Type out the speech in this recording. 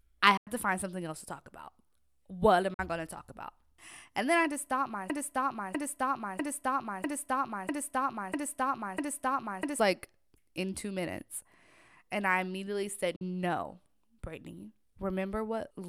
I have to find something else to talk about. What am I going to talk about? And then I just stopped myself. like in 2 minutes. And I immediately said, "No, Brittany. Remember what